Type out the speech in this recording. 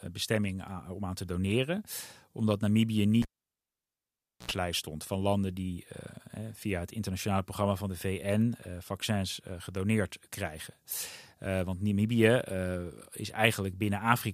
bestemming om aan te doneren. Omdat Namibië niet COVAX-lijst stond van landen die via het internationale programma van de VN vaccins gedoneerd krijgen. want Namibië is eigenlijk binnen Afrika